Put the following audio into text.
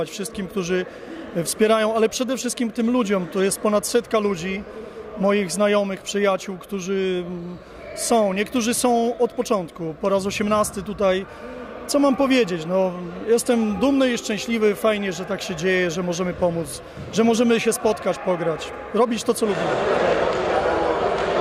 wszystkim, którzy e, wspierają, ale przede wszystkim tym ludziom. To jest ponad setka ludzi, moich znajomych, przyjaciół, którzy mm, są. Niektórzy są od początku. Po raz 18 tutaj co mam powiedzieć? No, jestem dumny i szczęśliwy, fajnie, że tak się dzieje, że możemy pomóc, że możemy się spotkać, pograć, robić to, co lubimy.